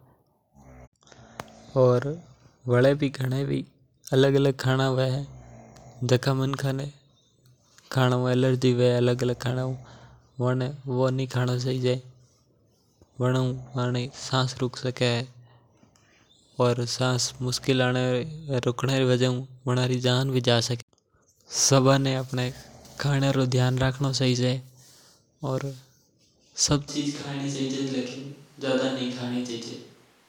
वाले भी अलग अलग खाना हुवे जिका हु मंका ने एलर्जी हव्वे वणा ने वे नहीं खाना चाहिजे।